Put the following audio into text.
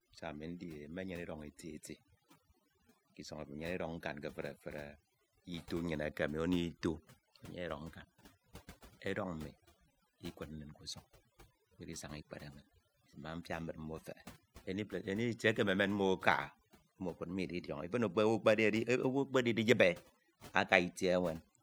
siak mmenyene edọñ eti eti kisọñ ami nnyene edọñ nka ke efuri efuri itu nnyin eke mi ono itu, edọñ ikud nin ƙusuñ idisaña ikpere min mmfiak mbine mmo efe ine anitie eke ekekud mmo itie eke ekpemen mmo eka mmo ekud min mono ididiọñọ findo me owu ekpedimen mono aka itie